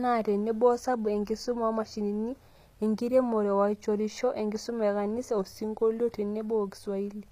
naa tenebo, osabu, enkisuma oomashinini, enkiromore, aichorisho, enkisuma ekanisa, osinkolio, tenebo ookiswahili.